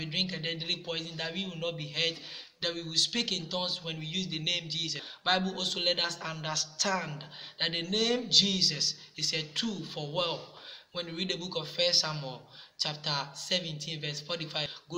we drink a deadly poison that we will not be hurt, that we will speak in tongues when we use the name Jesus. Bible also let us understand that the name Jesus is a tool for well. When we read the book of First Samuel, chapter 17, verse 45,